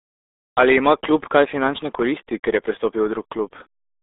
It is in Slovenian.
Ali ima klub kaj finančne koristi, ker je prestopil v drug klub?